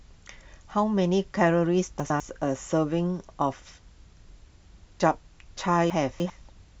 how many calories does a serving of Japchae have